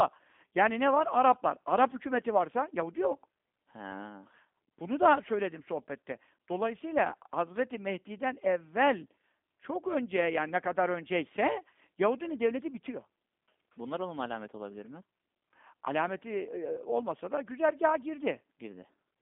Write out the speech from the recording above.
ama yani ne var? Arap var. Arap hükümeti varsa Yahudi yok. Ha. Bunu da söyledim sohbette. Dolayısıyla Hazreti Mehdi'den evvel çok önce yani ne kadar önceyse Yahudinin devleti bitiyor. Bunlar onun alameti olabilir mi? Alameti e, e, olmasa da güzergaha girdi. Girdi.